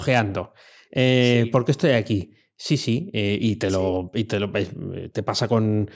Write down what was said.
flojeando. Eh, ¿Por qué estoy aquí? Sí, sí, y te lo, te te pasa con,